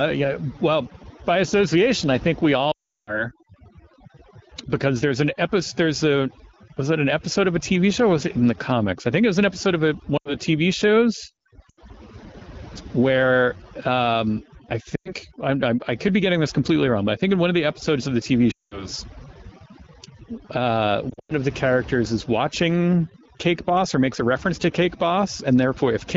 yeah, well, by association, I think we all because there's an episode. There's a was it an episode of a TV show? was it in the comics? I think it was an episode of a, one TV shows where um, I think I'm, I'm, i could be getting this completely wrong, but I think in one of the episodes of the TV shows, uh, one of the characters is watching Cake Boss or makes a reference to Cake Boss. And therefore, if